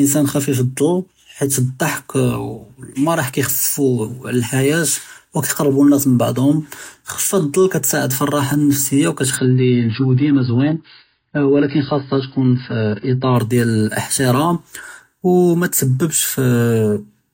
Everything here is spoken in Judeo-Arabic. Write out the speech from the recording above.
אֶלְאִנְסָאן חָפִיף אֶלְדַּל חֵית אֶלְדַּחِك וְאֶלְמַרַח כּיַכְפַּפוּ אֶלְחַיַاة וְכּיַקְרְבוּ אֶנַּאס מִן בַּעְדְהוּם, חִפְּת אֶלְדַּל כּתְעַוֵּן פִּי אֶלְרָחַה אֶלְנַפְסִיָּה וּכּתְחַלִּי אֶלְגּ'וּ דִּימַא זְוִין וּלָקִין חַאסְּהּ תְּקוּן פִּי אִטָּאר דִּיַאל אֶלְאֶחְתִרָאם וּמַתְסַבַּבְּש פִּי אַה